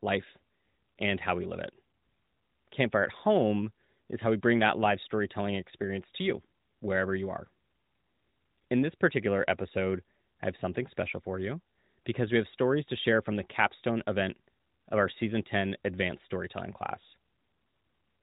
life and how we live it. Campfire at Home is how we bring that live storytelling experience to you, wherever you are. In this particular episode, I have something special for you because we have stories to share from the capstone event of our Season 10 Advanced Storytelling class.